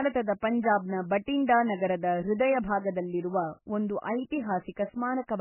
ಭಾರತದ ಪಂಜಾಬ್‌ನ ಬಟಿಂಡಾ ನಗರದ ಹೃದಯಭಾಗದಲ್ಲಿರುವ ಒಂದು ಐತಿಹಾಸಿಕ ಸ್ಮಾರಕವಾಗಿದೆ.